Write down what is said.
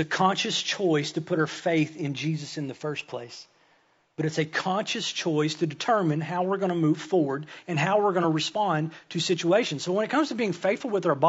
a conscious choice to put our faith in Jesus in the first place, but it's a conscious choice to determine how we're going to move forward and how we're going to respond to situations. So when it comes to being faithful with our